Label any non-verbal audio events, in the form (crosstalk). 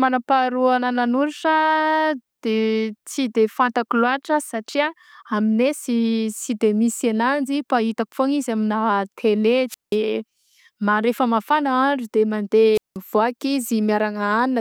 manam-paharoa agnanan'ny orsa de tsy fantako lôatra satria aminay tsy tsy de misy agnazy fa hitako foagna izy aminà tele (hesitation) ma rehefa mafagna andro de mivoaka mandeha miarana hanina